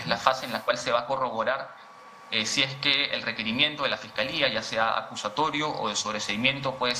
es la fase en la cual se va a corroborar eh, si es que el requerimiento de la Fiscalía, ya sea acusatorio o de sobreseimiento, puede